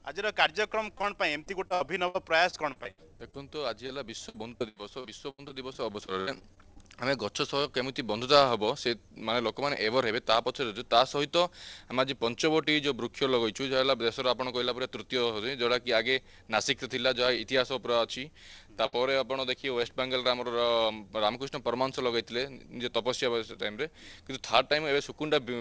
ଆଜିର କାର୍ଯ୍ୟକ୍ରମ କ'ଣ ପାଇଁ ଏମିତି ଗୋଟେ ଅଭିନବ ପ୍ରୟାସ କ'ଣ ପାଇଁ ଦେଖନ୍ତୁ ଆଜି ହେଲା ବିଶ୍ୱ ବନ୍ଧୁତ୍ୱ ଦିବସ ବିଶ୍ୱ ଦିବସ ଅବସରରେ ଆମେ ଗଛ ସହ କେମିତି ବନ୍ଧୁତା ହେବ ସେ ମାନେ ଲୋକମାନେ ଏଭର ହେବେ ତା ପଛରେ ରହିଛୁ ତା ସହିତ ଆମେ ଆଜି ପଞ୍ଚବଟି ଯେଉଁ ବୃକ୍ଷ ଲଗାଇଛୁ ଯାହା ହେଲା ଦେଶର ଆପଣ କହିଲା ପରେ ତୃତୀୟ ହେଉଛି ଯେଉଁଟାକି ଆଗେ ନାସିକରେ ଥିଲା ଯାହା ଇତିହାସ ଉପରେ ଅଛି ତାପରେ ଆପଣ ଦେଖିବେ ୱେଷ୍ଟବେଙ୍ଗଲରେ ଆମର ରାମକୃଷ୍ଣ ପରମାଂଶ ଲଗାଇଥିଲେ ନିଜ ତପସ୍ୟା ଟାଇମ୍ରେ କିନ୍ତୁ ଥାର୍ଡ଼ ଟାଇମ୍ ଏବେ ସୁକୁଣ୍ଡା